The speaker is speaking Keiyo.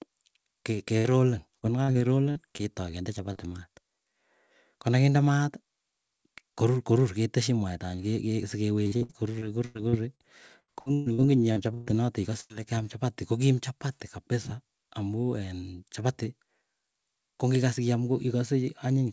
kerolen. Konekakerolen ketoi kende chapati maat. Konakinde maati korur keteschi mweita anyun sikewechei korurei. Korurei korurei konguni konginyiam chapati noto ikase ile keam chapati, kokiim chapati kapisa amuu en chapati kongikas iam ikase anyiny